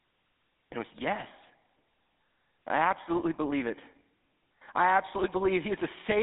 And it was yes. I absolutely believe it. I absolutely believe He is the Savior